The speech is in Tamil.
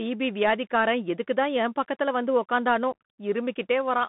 டிபி வியாதிக்காரன் எதுக்கு தான் என் பக்கத்துல வந்து உக்கார்ந்தானோ? இருமிகிட்டே வரான்.